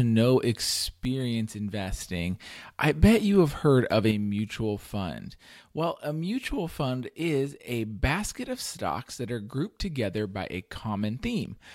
no experience investing, I bet you have heard of a mutual fund. Well, a mutual fund is a basket of stocks that are grouped together by a common theme.